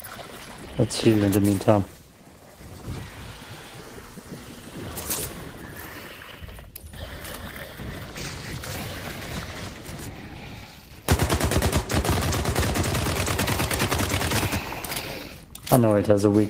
Let's heal in the meantime. I know it has a weak